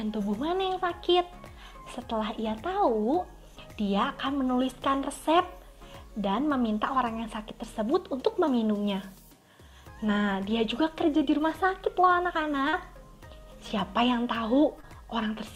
tubuh mana yang sakit. Setelah ia tahu, dia akan menuliskan resep dan meminta orang yang sakit tersebut untuk meminumnya. Nah, dia juga kerja di rumah sakit loh anak-anak. Siapa yang tahu orang